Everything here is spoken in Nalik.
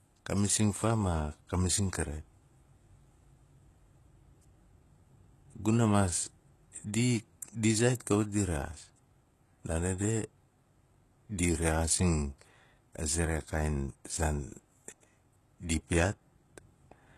ka masing faa ma ka masing kari. Guna maas,-ndi- ndi zaait kawat di rexaas, naande be di rexaazing a ze ra kaain saan di ipiyaat,